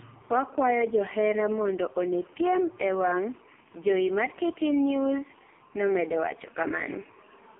Wakwayo johera mondo one piem ee wang' jowi mar KTN News, nomedo wacho kamano